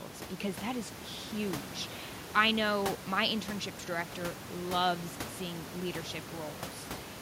because that is huge. I know my internship director loves seeing leadership roles.